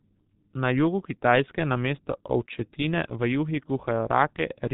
Na jugu Kitajske namesto ovčetine v juhi kuhajo rake,